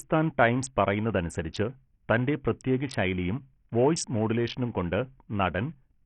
times പറയുന്നതനുസരിച്ച്, തന്റെ പ്രത്യേക ശൈലിയും വോയ്സ് മോഡുലേഷനും കൊണ്ട് നടൻ